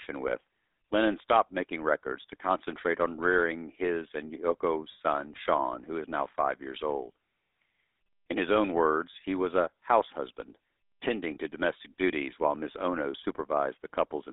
with. Lennon stopped making records to concentrate on rearing his and Yoko's son, Sean, who is now five years old. In his own words, he was a house husband, tending to domestic duties while Miss Ono supervised the couple's